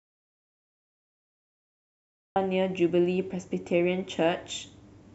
near Jubilee Presbyterian Church